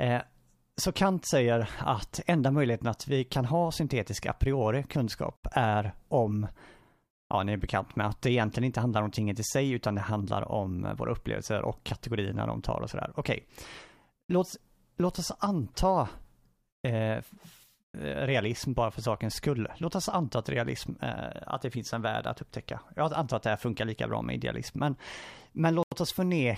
Eh, så Kant säger att enda möjligheten att vi kan ha syntetisk a priori kunskap är om ja, ni är bekant med, att det egentligen inte handlar om tinget i sig, utan det handlar om våra upplevelser och kategorierna de tar och sådär. Okej, låt låt oss anta eh, realism bara för sakens skull. Låt oss anta att realism, eh, att det finns en värld att upptäcka. Jag antar att det här funkar lika bra med idealism, men, men låt oss förneka,